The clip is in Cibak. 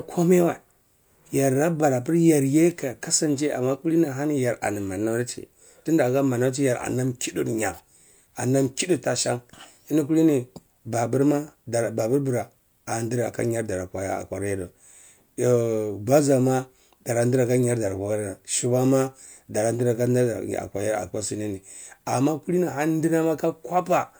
komi wa, yarda bara apir yaryeh kayar kasanche amma kulini hani ani your minority trida hah minority yar ani nam khidi niyar ani-nam khidi ta shan eni kabini, babur ma, babur bura anti dara kah yardir gwozar ma dara dir aka nyar dar, shuwa ma amma kulini ahani ndinam aka kwapa